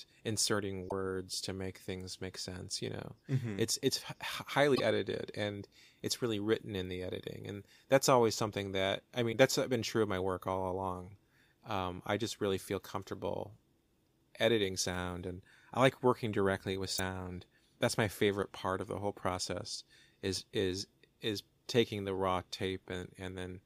inserting words to make things make sense. You know, mm-hmm. it's it's h- highly edited and it's really written in the editing, and that's always something that I mean that's been true of my work all along. Um, I just really feel comfortable editing sound, and I like working directly with sound. That's my favorite part of the whole process. Is is is taking the raw tape and, and then